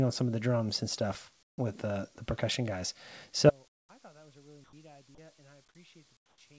on some of the drums and stuff with uh, the percussion guys. So